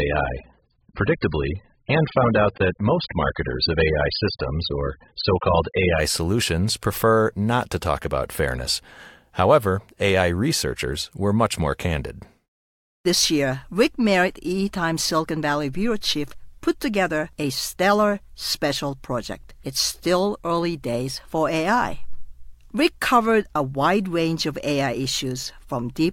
AI. Predictably, Ann found out that most marketers of AI systems or so called AI solutions prefer not to talk about fairness. However, AI researchers were much more candid. This year, Rick Merritt, EE Times Silicon Valley bureau chief, put together a stellar special project. It's still early days for AI, we covered a wide range of AI issues from deep